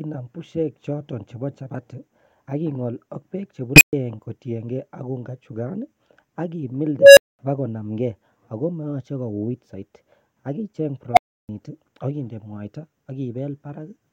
inaam bushiek choton chebo chapati, ak ingol ak beek kotienge ak ungachukan I ak imildee bakonamgee ak moyoche kouit soiti. Ak icheng frampenit, ak inset mwaita ak ibel barak